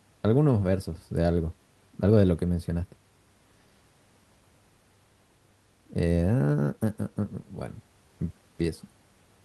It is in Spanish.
Algunos versos de algo, algo de lo que mencionaste. Eh, ah, ah, ah, ah, ah. bueno, empiezo.